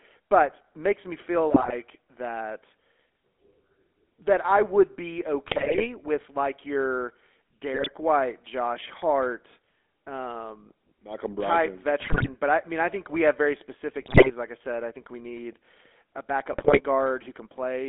but makes me feel like that that I would be okay with like your Derrick White, Josh Hart, um, Malcolm type veteran. But I, I, mean, I think we have very specific needs. Like I said, I think we need a backup point guard who can play,